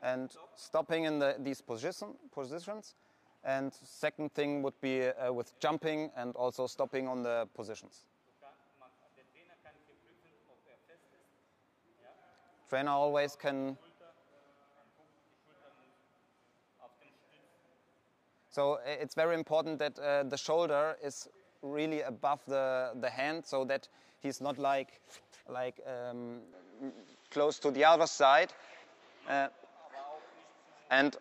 and stopping in the, these position, positions. And second thing would be uh, with jumping and also stopping on the positions. Trainer always can So it's very important that uh, the shoulder is really above the, the hand so that he's not like, like um, close to the other side uh, and